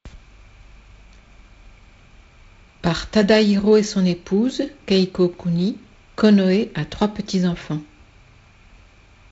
Par Tadahiro et son épouse, Keiko Kuni, Konoe a trois petits-enfants.